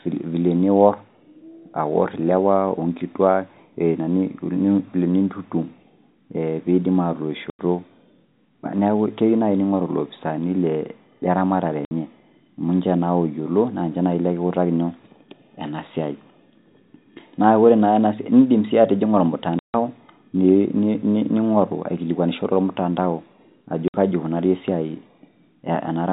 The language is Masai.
vile niworr, aworr lewa onkituaa [eeh] vile nintutum ee peeidim aatoishoto neaku keyu nai ning'oru ilopisani le ramatare enye amu ninche ooyiolo naa ninche lekiutaki nyoo? Enasiai. Neaku ore naa enasiai indim sii atijing'a olmutandao ni ning'oru aikilikuanisho tolmutandao ajo kaji eikonari esiai